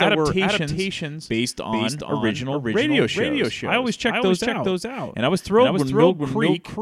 that were adaptations based on original radio shows, I always checked those out. And I was thrilled when Mill